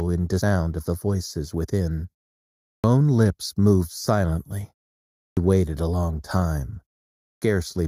indistinct sound of the voices within. own lips moved silently. waited a long time, scarcely